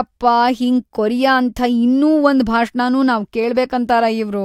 ಯಪ್ಪಾ ಹಿಂಗ್ ಕೊರಿಯ ಅಂಥ ಇನ್ನೂ ಒಂದ್‌ ಭಾಷ್ಣನೂ ನಾವ್‌ ಕೇಳ್ಬೆಕಂತಾರ ಇವ್ರು.